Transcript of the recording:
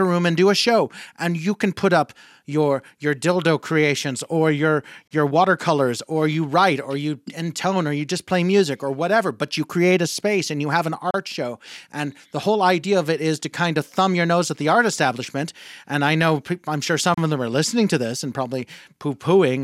a room and do a show, and you can put up your your dildo creations or your your watercolors or you write or you intone or you just play music or whatever but you create a space and you have an art show and the whole idea of it is to kind of thumb your nose at the art establishment and i know i'm sure some of them are listening to this and probably poo-pooing